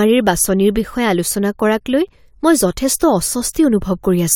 বাছনিৰ বিষয়ে আলোচনা কৰাক লৈ মই যথেষ্ট অস্বস্তি অনুভৱ কৰি